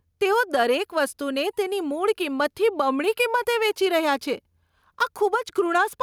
તેઓ દરેક વસ્તુને તેની મૂળ કિંમતથી બમણી કિંમતે વેચી રહ્યા છે. આ ખૂબ જ ઘૃણાસ્પદ